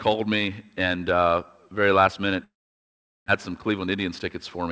called me and uh, very last minute had some Cleveland Indians tickets for